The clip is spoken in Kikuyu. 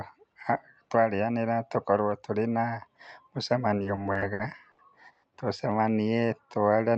twarĩanĩra tũkorũo tũrĩ na, mũcemanio mwega, tũcemanie, twaranĩrie,